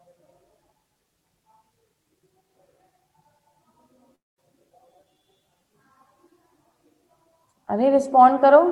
अरे रिस्पॉन्ड करो